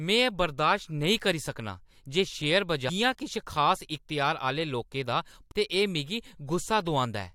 में एह् बर्दाश्त नेईं करी सकनां जे शेयर बजार किʼयां किश खास इख्तेयार आह्‌ले लोकें दा ते एह् मिगी गुस्सा दोआंदा ऐ।